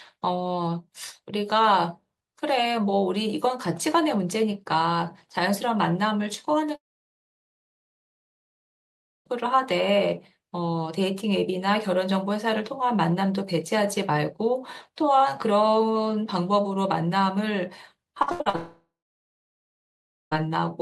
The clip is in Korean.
어, 우리가, 그래, 뭐, 우리, 이건 가치관의 문제니까 자연스러운 만남을 추구하는 추구를 하되, 어, 데이팅 앱이나 결혼정보회사를 통한 만남도 배제하지 말고, 또한 그런 방법으로 만남을 하더라도 만나고,